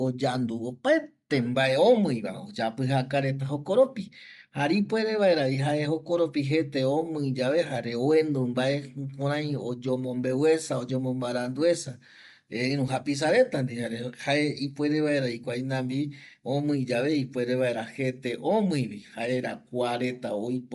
oyandu opaete mbae omƚiva oyapƚjaka reta jokoropi ipuere vaeravi jae jete omƚi yae jare oendu mbae jukurai oyomombeu, oyomomaranduesa iru japisa reta ndie jae ipuere varavi kua inambi omƚi yave ipuere vaera jete omƚivi jaera kua reta oiporu